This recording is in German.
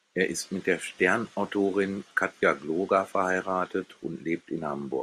Er ist mit der "Stern"-Autorin Katja Gloger verheiratet und lebt in Hamburg.